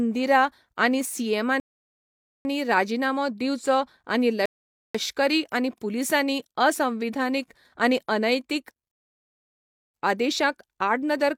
इंदिरा आनी सीएमांनी राजिनामो दिवचो आनी लश्करी आनी पुलिसांनी असंविधानीक आनी अनैतिक आदेशांक आडनदर